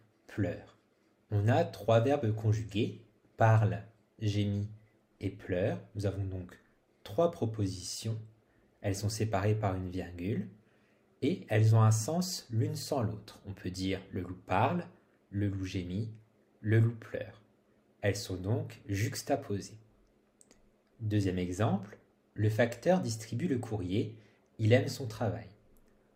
pleure. On a trois verbes conjugués, parle, gémit et pleure. Nous avons donc trois propositions. Elles sont séparées par une virgule et elles ont un sens l'une sans l'autre. On peut dire le loup parle, le loup gémit, le loup pleure. Elles sont donc juxtaposées. Deuxième exemple, le facteur distribue le courrier, il aime son travail.